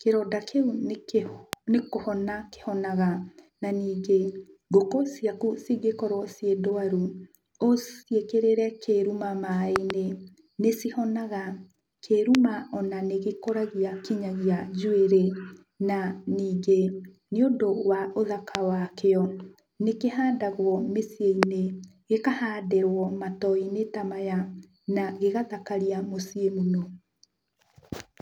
kĩronda kĩu nĩ kũhona kĩhonaga. Na ningĩ, ngũkíĩ ciaku cingĩkorwo ciĩ ndwaru, ũciĩkĩrĩre kĩruma maĩ-inĩ nĩcihonaga. Kĩruma ona nĩgĩkũragia kinyagia njuĩrĩ, na ningĩ nĩũndũ wa ũthaka wakĩo nĩkĩhandagwo mĩciĩ-inĩ. Gĩkahandĩrwo matoo-inĩ ta maya, na gĩgathakaria mũciĩ mũno.